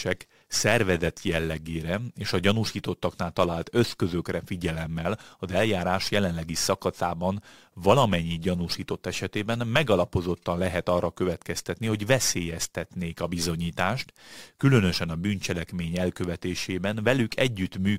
szervezett jellegére és a gyanúsítottaknál talált összközökre figyelemmel az eljárás jelenlegi szakaszában valamennyi gyanúsított esetében megalapozottan lehet arra következtetni, hogy veszélyeztetnék a bizonyítást, különösen a bűncselekmény elkövetésében velük együttműködő